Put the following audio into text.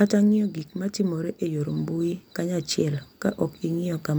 Kata ng’iyo gik ma timore e yor mbui kanyachiel, ka ok ing’iyo kama